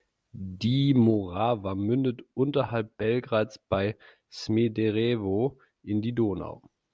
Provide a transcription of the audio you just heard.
Die Morava mündet unterhalb Belgrads bei Smederevo in die Donau.